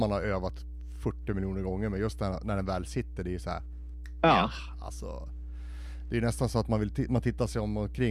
man har övat 40 miljoner gånger, men just när, när den väl sitter, det är ju så här, ja, alltså. Det är nästan så att man, vill man tittar sig omkring och kring